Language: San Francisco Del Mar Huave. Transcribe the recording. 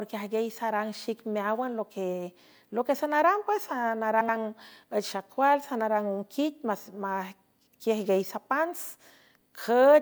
porque ajguiey sarang xic meáwan loque sanarang pues narang üchxacual sanarang unquic s maquiejguiey sapants